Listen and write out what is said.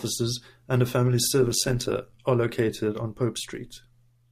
offices, and a Family Services Centre, are located on Pope Street.